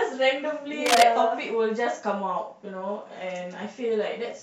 just randomly that topic will just come out you know and I feel like that's